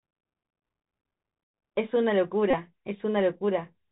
Es una locura, es una locura.